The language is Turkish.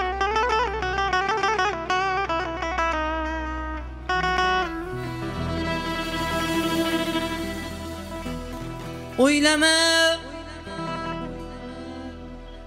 o'ylama